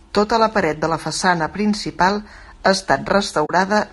Tota la paret de la façana principal ha estat restaurada